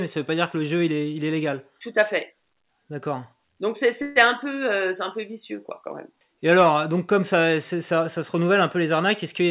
mais ça veut pas dire que le jeu il est, il est légal. Tout à fait. D'accord. Donc c'est un peu euh, c'est un peu vicieux quoi quand même. Et alors donc comme ça ça, ça se renouvelle un peu les arnaques, est-ce qu'il y